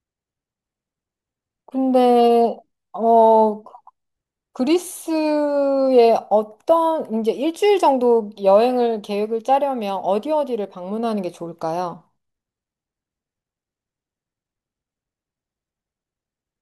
근데, 어, 그리스에 어떤, 이제 일주일 정도 여행을 계획을 짜려면 어디 어디를 방문하는 게 좋을까요?